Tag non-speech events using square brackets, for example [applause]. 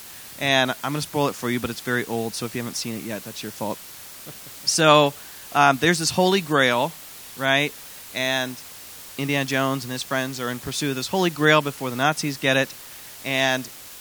and I'm gonna spoil it for you, but it's very old. So if you haven't seen it yet, that's your fault. [laughs] so um, there's this Holy Grail, right? And Indiana Jones and his friends are in pursuit of this Holy Grail before the Nazis get it. And